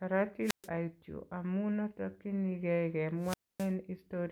"karatil ait yuu amun atakyinikee kemwa istoria